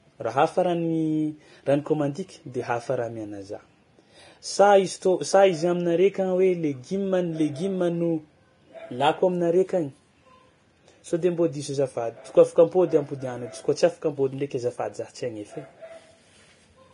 Raha hafa raha ny raha nikaomandiaky de hafa raha amianà zaho. Sa izy tô sa izy aminare ka na hoe legioma legioma no lako aminareo kay? Sao de mbô diso azafady, kôa afaka ampôdy ampodiana edy kôa tsy afaka ampody ndraiky azafady za tsy hagnefa ai.